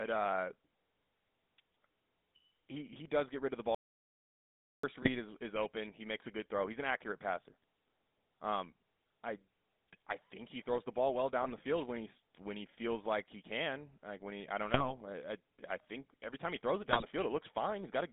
uh, he he does get rid of the ball first read is, is open, he makes a good throw. He's an accurate passer. Um, I I think he throws the ball well down the field when he's when he feels like he can. Like when he I don't know. I, I, I think every time he throws it down the field, it looks fine. He's got a